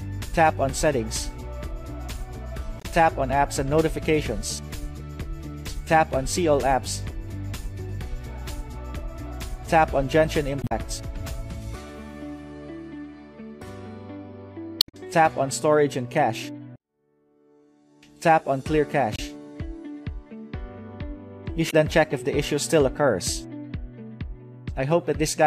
Tap on Settings. Tap on Apps and Notifications. Tap on See All Apps. Tap on Genshin Impacts. Tap on Storage and Cache. Tap on Clear Cache. You then check if the issue still occurs. I hope that this guide